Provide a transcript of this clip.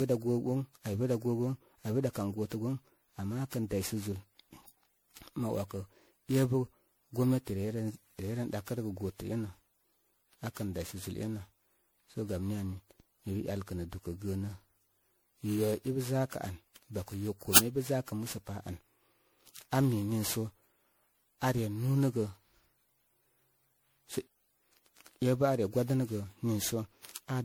dá go goŋ, aybə dá go goŋ, aybə dá kam gotə goŋ ama akən daysə zúl mə ‘wakə ébə gomnati reyeren, reyeren ɗakənəgə gotə enə, akən daysə zúl enə. Sə gam ni ani, mi bə ‘yal kə nə dúkə gəənə ya i bə zakə án bako yo kome ibə zakə musə pa an, ami niiso are núnə gə so é bə aa gwadənə gə niisə aa